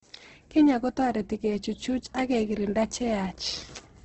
Kenya ko tareti kechuchuch ak kekrinda che yach